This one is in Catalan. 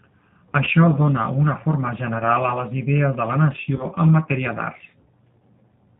Això dóna una forma general a les idees de la nació en matèria d'arts.